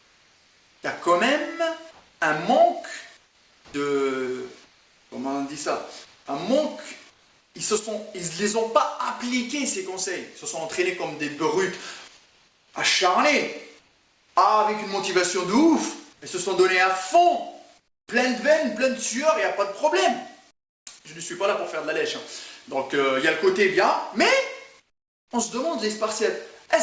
il y a quand même un manque de... Comment on dit ça Un manque... Ils se les ont pas appliqués ces conseils. Ils se sont entraînés comme des brutes acharnés ah, avec une motivation de ouf, elles se sont donnés à fond, pleines de veines, plein de sueur, il n'y a pas de problème. Je ne suis pas là pour faire de la lèche. Hein. Donc il euh, y a le côté bien, mais on se demande les Spartiates,